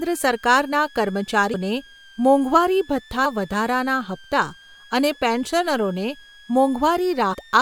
સરકારના કર્મચારીઓને મોંઘવારી ભથ્થાના વધારાના હપ્તા અને પેન્શનરોને મોંઘવારી રાહત